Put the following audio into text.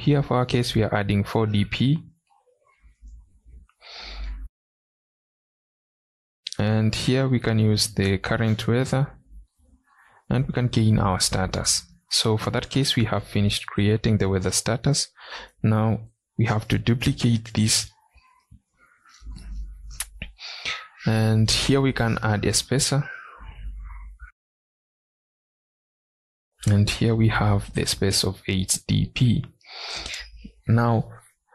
here for our case we are adding 4dp and here we can use the current weather and we can gain our status. So for that case, we have finished creating the weather status. Now we have to duplicate this. And here we can add a spacer. And here we have the space of 8dp. Now,